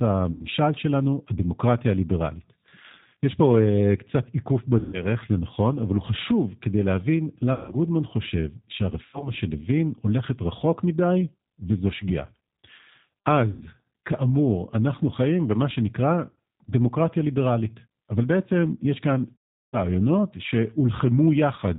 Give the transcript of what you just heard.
הממשל שלנו, הדמוקרטיה הליברלית. יש פה uh, קצת עיקוף בדרך, זה נכון, אבל הוא חשוב כדי להבין למה גודמן חושב שהרפורמה של לוין הולכת רחוק מדי וזו שגיאה. אז, כאמור, אנחנו חיים במה שנקרא דמוקרטיה ליברלית. אבל בעצם יש כאן רעיונות שהולחמו יחד,